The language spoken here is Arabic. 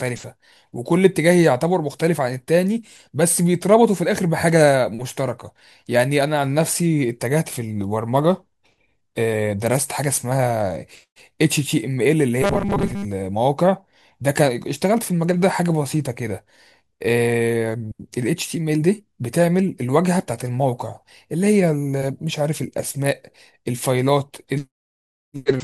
مختلفه وكل اتجاه يعتبر مختلف عن التاني بس بيتربطوا في الاخر بحاجه مشتركه يعني انا عن نفسي اتجهت في البرمجه آه، درست حاجه اسمها HTML اللي هي برمجه المواقع ده كان اشتغلت في المجال ده حاجه بسيطه كده آه، ال HTML دي بتعمل الواجهه بتاعت الموقع اللي هي ال- مش عارف الاسماء الفايلات